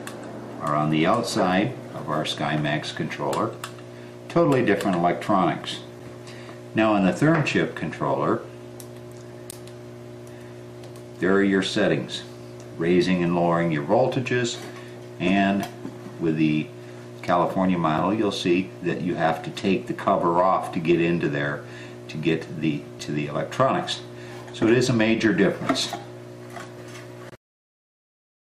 are on the outside of our SkyMax controller. Totally different electronics. Now on the therm chip controller, there are your settings, raising and lowering your voltages, and with the California model you'll see that you have to take the cover off to get into there to get the to the electronics. So it is a major difference.